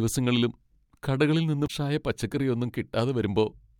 ദിവസങ്ങളിലും കടകളിൽ നിന്ന് ഫ്രഷ് ആയ പച്ചക്കറിയൊന്നും കിട്ടാതെ വരുമ്പോ